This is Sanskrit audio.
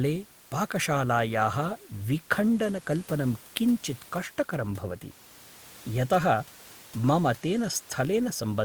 पाकशालायाः विखण्डनकल्पनं किञ्चित् कष्टकरं भवति, यतः मम तेन स्थलेन